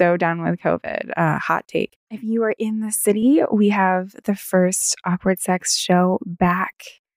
done with COVID. Uh, hot take. If you are in the city, we have the first awkward sex show back